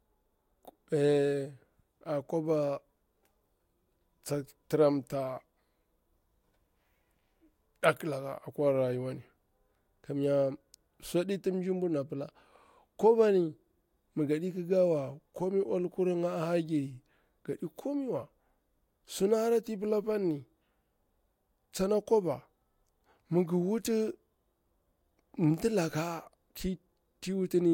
eya kwaba tsak tiram ta mdakilaka akwa rayuwani, kamnya suaɗi timji burn ana pila kwabani mi gadi kika wa komi ulkuringa ajiri gaɗi ko miwa, suna hora ti pila panni, tsana kwaba mi ngir wuti mdilaka ti wutini